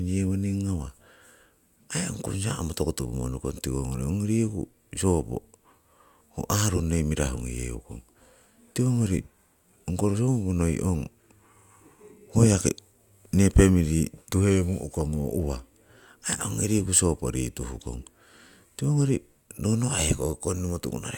yewoning ngawah aii kungsa'mo toku topo monukong, tiwongori ongi riku sopo ho aarung noi mirahu ngoyeukong. Tiwongori ongko sobu noi hoyaki nee pemeri tuhemu'kong ho uwa, aii ongi riku sopo rituhkong. Tiwongori ro nawa' hekoki konnimotuku